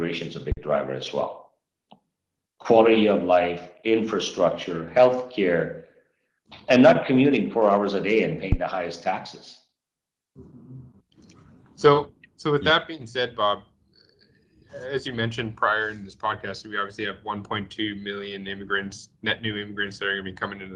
immigration is a big driver as well. Quality of life, infrastructure, healthcare, and not commuting four hours a day and paying the highest taxes. So, so with that being said, Bob, as you mentioned prior in this podcast, we obviously have 1.2 million immigrants, net new immigrants that are going to be coming into